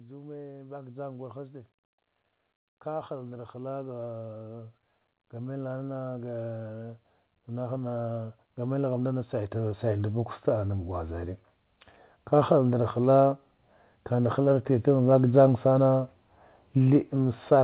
jume nvak jau ngur haste ka’a hai nda hia ga gamil nana nahna gamilagh nvana saitie sainda vukste anm nguzare ka tial ndar hla kanda huar nda tigh dang vak jang sana thhi am sak